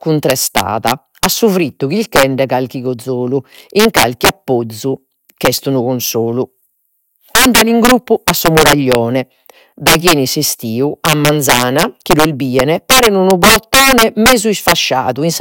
cuntrestada, a su frittu chirchende calchi cozzolu in calchi appozu, ch'est unu consolu. Andan in gruppu a su muraglione, daghi enit s'istiu a manzana chi los bien, paren unu mesu isfasciadu in sa